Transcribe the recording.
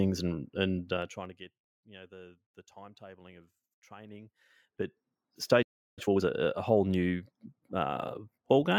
things and, and uh, trying to get you know the, the timetabling of training. But stage four was a, a whole new uh, ball